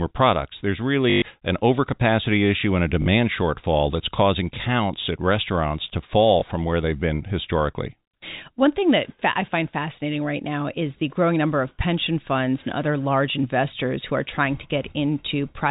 products. There's really an overcapacity issue and a demand shortfall that's causing counts at restaurants to fall from where they've been historically. One thing that fa- I find fascinating right now is the growing number of pension funds and other large investors who are trying to get into private